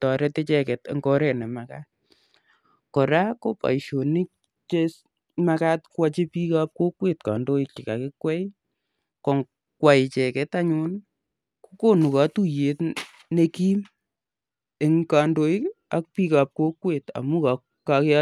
kotaret icheget eng' oret ne makat. Kora ko poishonik che makat koyachi piik ap kokwet kandoik che kakikwei ko ngoyai icheget anyun ko konu katuyet ne kim eng' kandoik ak piik ap kokwet amu kakeyachi